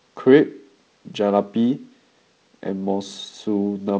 Crepe Jalebi and Monsunabe